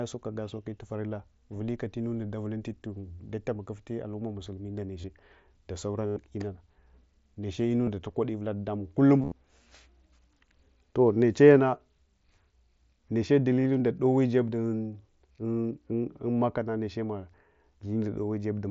saukakai sauki farillah vulika tunda dauluinti tund dataimakifte al'ummah musulmi ndeche dasauran lnana neche lnunda takodi uvula dadamung kullum toh’ nechayana neche dililu nda dowi jeb dunun un makkana neche matsunye ndznda jeb dun